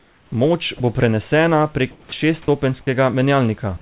Moč bo prenesena prek šeststopenjskega menjalnika.